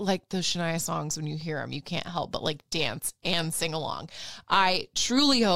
like those Shania songs when you hear them, you can't help but like dance and sing along. I truly